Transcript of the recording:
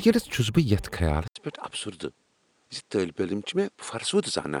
وینکینس چھس بہٕ یتھ خیالس پیٹھ افسردہ زِ طٲلب علم چھِ مےٚ فرسودہ زانان۔